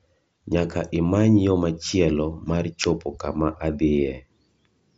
nyaka imany yo machielo mar chopo kama adhie